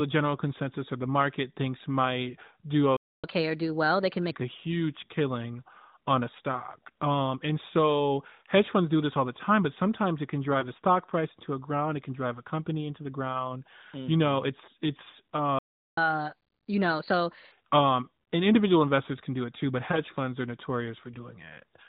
the general consensus or the market thinks might do okay or do well, they can make a huge killing on a stock. Um, and so hedge funds do this all the time, but sometimes it can drive the stock price into a ground. It can drive a company into the ground. Mm-hmm. You know, mm-hmm. it's, it's, uh, you know, so, um, and individual investors can do it too, but hedge funds are notorious for doing it.